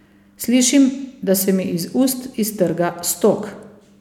Slišim, da se mi iz ust iztrga stok.